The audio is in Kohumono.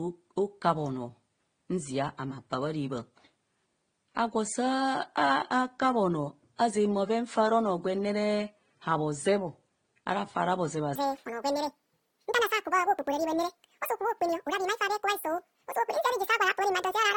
aro kaap noo nzia maa paa bha raabham. Agwo saa a- a akaap onoo azaang bhoven faora onoo gwen nere haozeebọ ara faa ra bhozeebha zeeb onoo gwen nere. nea na saa kuko kpokpora raabhan nere, so kubo okpene ora bhimai faa bheku bhaiso ọ so kpaana nzia reje saa gwa paa bha ramaadin see, ara ro